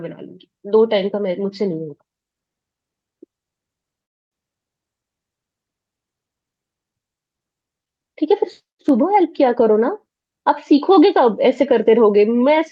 बना लूंगी दो टाइम का मैं मुझसे नहीं होगा ठीक है फिर सुबह हेल्प किया करो ना आप सीखोगे कब ऐसे करते रहोगे मैं ऐसे